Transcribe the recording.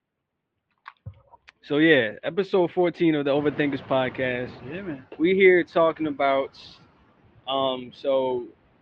so yeah, episode fourteen of the Overthinkers podcast. Yeah, man. We here talking about, um, so,